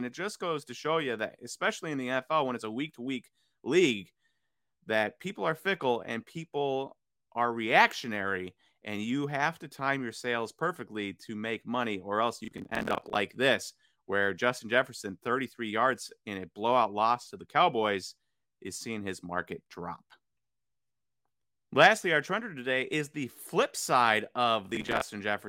And it just goes to show you that, especially in the NFL, when it's a week to week league, that people are fickle and people are reactionary. And you have to time your sales perfectly to make money, or else you can end up like this, where Justin Jefferson, 33 yards in a blowout loss to the Cowboys is seeing his market drop. Lastly, our trender today is the flip side of the Justin Jefferson